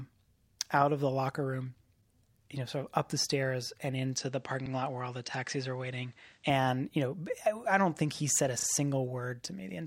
out of the locker room, you know, sort of up the stairs and into the parking lot where all the taxis are waiting. And you know, I don't think he said a single word to me the